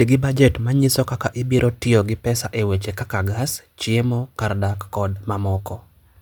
gi bajet manyiso kaka ibiro tiyo gi pesa e weche kaka gas, chiemo, kar dak, kod mamoko.